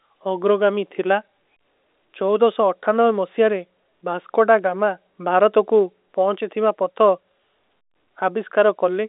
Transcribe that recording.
ଅଗ୍ରୋଗାମୀ ଥିଲା ମୁସ୍ଯାରେ ବାସକୋଡା ଗାମା ବାରତୋ କୋ। ପହୁଁଚ ଥିମା ପଥୋ ଆବିସ୍କାରୋ